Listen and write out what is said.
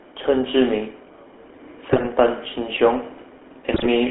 Chen Zhiming SAM Tan Chin Siong and May